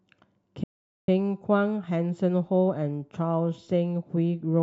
Ken Kwek Hanson Ho and Chow Sau Hai